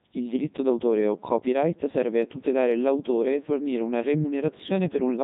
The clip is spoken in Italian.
Il Diritto d’autore o CopyRight serve a tutelare l’autore e fornire una remunerazione per un